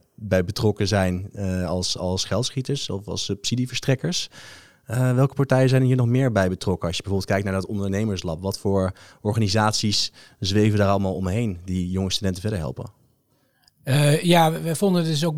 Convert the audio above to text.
bij betrokken zijn eh, als, als geldschieters of als subsidieverstrekkers. welke partijen zijn hier nog meer bij betrokken? Als je bijvoorbeeld kijkt naar dat ondernemerslab, wat voor organisaties zweven daar allemaal omheen die jonge studenten verder helpen? ja, we vonden het dus ook